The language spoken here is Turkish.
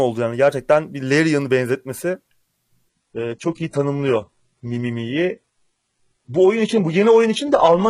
oldu yani. Gerçekten bir Larian'ı benzetmesi e, çok iyi tanımlıyor Mimimi'yi. Bu oyun için, bu yeni oyun için de Alman